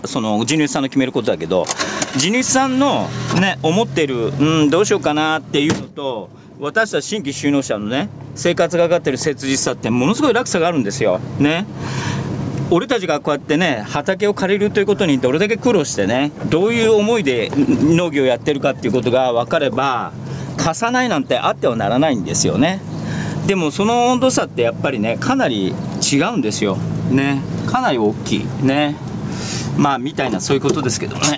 その地主さんの決めることだけど地主さんのね思ってるうんどうしようかなっていうのと私たち新規就農者のね生活がかかってる切実さってものすごい落差があるんですよ。ね俺たちがこうやってね畑を借りるということにどれだけ苦労してねどういう思いで農業やってるかっていうことが分かれば貸さないなんてあってはならないんですよねでもその温度差ってやっぱりねかなり違うんですよねかなり大きいねまあみたいなそういうことですけどね